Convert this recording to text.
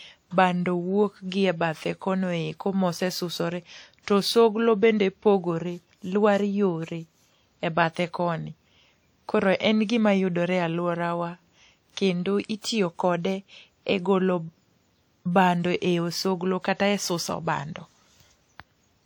bando wuok gi e bathe kono eko mosesusore. To osogro bende pogore lwar yore e bathe koni. Koro en gima yudore e alworawa kendo, itiyo kode e golo bando e osogro kata e suso bando.